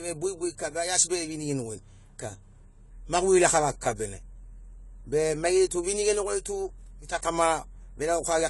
buibui kika be asi bege vinigoini kika maguri lakava kika bene be mai geri tu vinigenogoi tu gita tamara veregauka gia